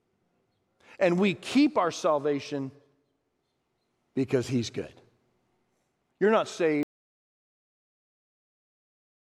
And we keep our salvation because He's good. You're not saved